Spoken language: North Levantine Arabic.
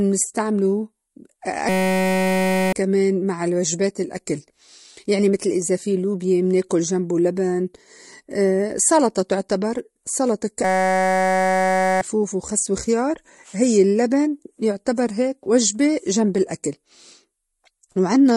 منستعملو أكلي كمان مع الوجبات الأكل يعني متل إذا في لوبية مناكُل جنبو لبن. سلطة تُعتبر سلطة كأنّو ملفوف وخس وخيار هيّ اللّبن يُعتبر هيك وجبة جنب الأكل، وعنّا